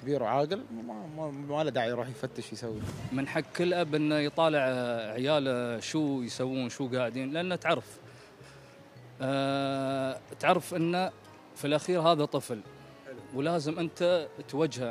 كبير وعاقل ما, ما, ما له داعي يروح يفتش يسوي من حق كل اب انه يطالع عياله شو يسوون شو قاعدين لانه تعرف أه تعرف انه في الاخير هذا طفل ولازم انت توجهه